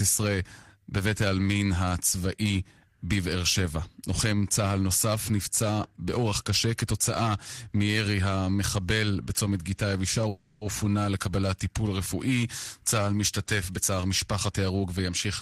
11 בבית העלמין הצבאי בבאר שבע. לוחם צה"ל נוסף נפצע באורח קשה כתוצאה מירי המחבל בצומת גיתה אבישר ופונה לקבלת טיפול רפואי. צה"ל משתתף בצער משפחת ההרוג וימשיך